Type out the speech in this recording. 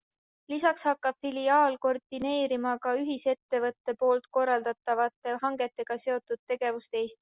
Lisaks hakkab filiaal koordineerima ka ühisettevõtte poolt korraldatavate hangetega seotud tegevust Eestis.